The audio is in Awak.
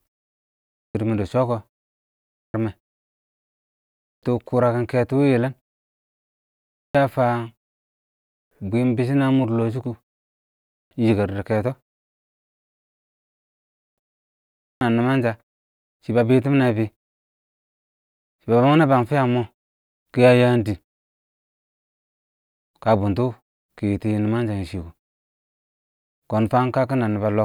kɛtɪn kʊrə kɪ wɪ yɪlɪn, ə fəə, ɪng bwɪm bɪshɪn ə mʊr lɔɔ shɪ kɔ, yɪkɛr dɪ kɛtɔ, shɪ nwən-nwən nɪmənshə, shɪ bə bɛtɪ mɪne bɪ, shɪ bə bəng mɪnɛ bɛɛn fɪyə mɔɔ, kɪyə yəəm dɪɪn, kə bʊntʊ kɪ dɪ yɪ yɪɪm yɪləngshən yɛ shɪ, kɔɔn fəən kə kɪna nɪbə